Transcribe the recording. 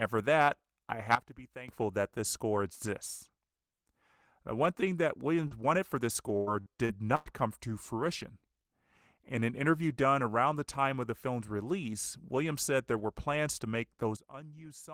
and for that, I have to be thankful that this score exists. Now, one thing that Williams wanted for this score did not come to fruition. In an interview done around the time of the film's release, Williams said there were plans to make those unused songs